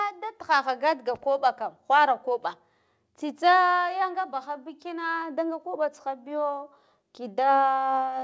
da tihaha gadga koɓa kam whara koɓa tsitsa yanga bahabi kina da nga koɓa tsiha biyo kidaa